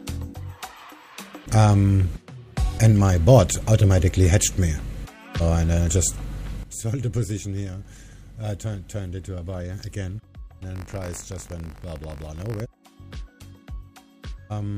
Um, and my bot automatically hedged me. Oh, and I just sold the position here. I turned, turned it to a buy again and price just went blah blah blah nowhere. Um,